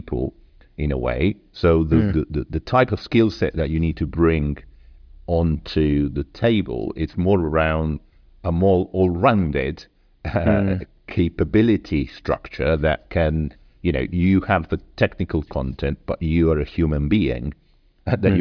people in a way. So the, mm. the, the, the, type of skill set that you need to bring onto the table, it's more around a more all-rounded uh, mm. capability structure that can, you know, you have the technical content, but you are a human being uh, that mm. you